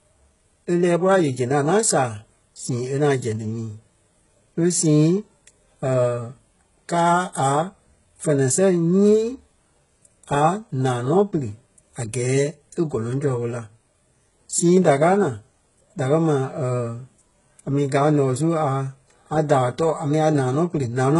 e lɛ́ɛ kpɔ́ la zu zɛŋ ti a ŋaŋ sàa sîi e ŋaŋ zɛŋ ti mii. E sîi káa a fɛnɛ sɛŋ nyii a nanɔ̂ɔ pili a gɛɛ é gɔnɔŋ sɔlɔ ɓo la. Sîi da káa naa da kɛ́ ma mi gaa ǹɔɔ aa, a daai tɔɔ a mi a nanɔ̂ɔ pili. Nanɔ̂ɔ